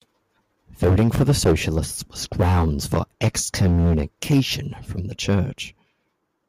Voting for the Socialists was grounds for excommunication from the Church.